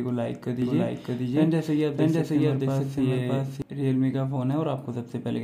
को लाइक कर दीजिए फ्रेंड जैसे कि आप देख सकते हैं मेरे पास ये रियलमी का फ़ोन है और आपको सबसे पहले